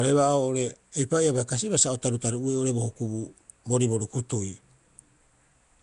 hareeba oo'ore eipa'oo ia bai kasiba sa o tarutaru'ueu bo hukubu boorii bo rukutui.